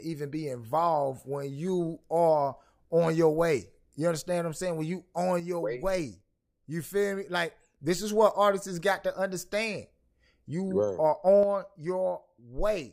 even be involved when you are on your way you understand what i'm saying when you on your Wait. way you feel me like this is what artists got to understand you right. are on your way